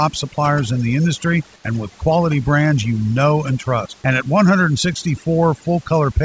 top suppliers in the industry and with quality brands you know and trust. And at 164 full color